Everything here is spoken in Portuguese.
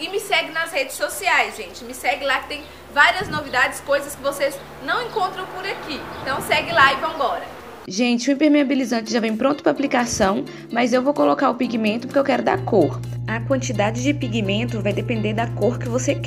e me segue nas redes sociais, gente. Me segue lá que tem várias novidades, coisas que vocês não encontram por aqui. Então segue lá e vambora! Gente, o impermeabilizante já vem pronto para aplicação, mas eu vou colocar o pigmento porque eu quero dar cor. A quantidade de pigmento vai depender da cor que você